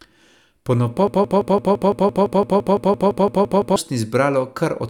Po napovedih Bosni zbralo kar